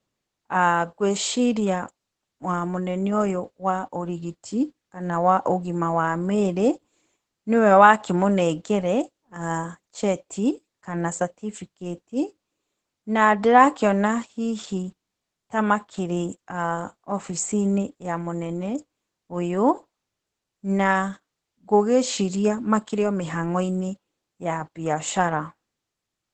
Ngwĩciria, mũnene ũyũ wa ũrigiti, kana waũgima wa mwĩrĩ nĩwe wakĩmũnengere ah cheti kana certificate na ndĩrakĩona hihi ta makĩrĩ obiciinĩ ya mũnene ũyũ, na ngũgĩciria makĩrĩ mĩhang'oinĩ ya mbiacara.